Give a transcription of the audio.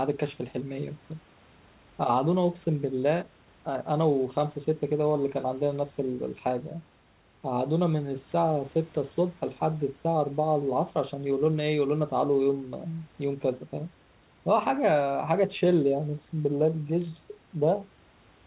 الكشف الحلمية قعدونا أقسم بالله أنا وخمسة ستة كده هو اللي كان عندنا نفس ال- الحاجة قعدونا من الساعة 6 الصبح لحد الساعة 4 العصر عشان يقولوا لنا إيه يقولوا لنا تعالوا يوم يوم كذا فاهم هو حاجة حاجة تشل يعني أقسم بالله الجيش ده